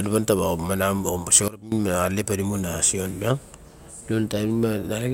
omana ta ba sexarap minin a lelep panimu na sion miang. Lion a teaim manima